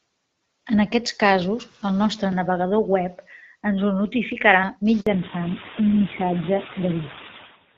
En aquests casos, el nostre navegador web ens ho notificarà mitjançant un missatge d'avís.